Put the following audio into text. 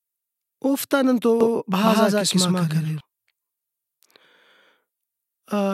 اوفتا ننتو بھازا قسماک اریر